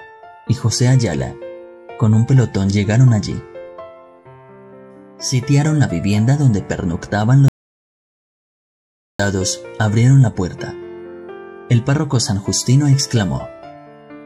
y José Ayala, con un pelotón llegaron allí sitiaron la vivienda donde pernoctaban los soldados abrieron la puerta. El párroco San Justino exclamó,